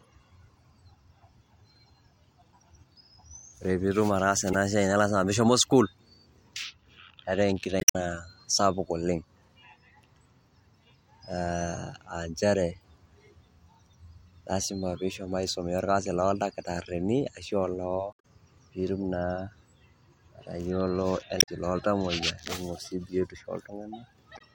Ore pitum ataasa enasiai na lasima pishomo sukuul, eetae enkiteng'ena sapuk oleng'. Ah njere, lasima pishomo aisumia orkasi loo irkitaarrini ashu olo, naa atayiolo loltamoyia eimu si biotisho oltung'anak